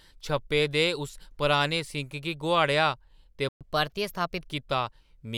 छप्पे दे उस पराने सिंक गी गोहाड़ेआ ते परतियै स्थापत कीता।